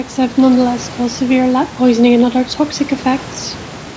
have nonetheless caused severe lead poisoning and other toxic effects.